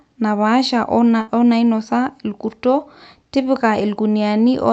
napaasha o nainosa olkurto, tipika ilkuniani